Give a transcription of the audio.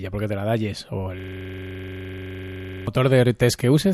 porque te la dalles o motor de test que uses